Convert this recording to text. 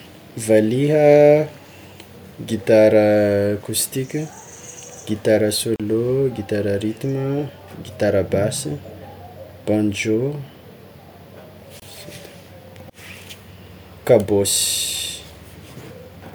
Valiha, gitara accoustic, gitara solo, gitara ritma, gitara basy, bonjô, kabôsy.